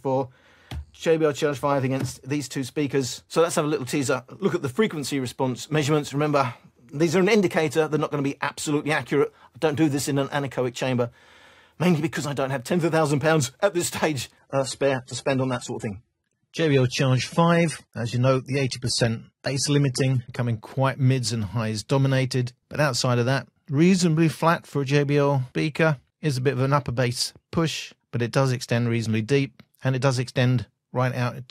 for JBL Charge 5 against these two speakers. So let's have a little teaser. Look at the frequency response measurements. Remember, these are an indicator, they're not going to be absolutely accurate. I don't do this in an anechoic chamber, mainly because I don't have tens of thousand pounds at this stage uh, spare to spend on that sort of thing. JBL Charge 5, as you know, the 80% bass limiting, becoming quite mids and highs dominated. But outside of that, reasonably flat for a JBL beaker. Is a bit of an upper bass push, but it does extend reasonably deep, and it does extend right out